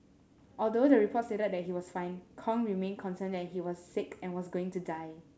although the report stated he was fine Kong remained concerned that he was sick and was going to die